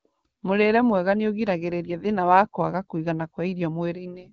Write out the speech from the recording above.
Mũrĩre mwega nĩũgiragĩrĩria thina wa kwaga kũiganana kwa irio mwĩrĩ-inĩ